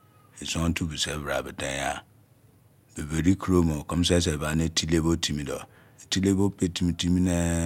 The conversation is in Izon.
uzo otu bisi bra be dein ghan biberi koro o wo kimi se se bani itele bo timi do itele bo petimi timi ne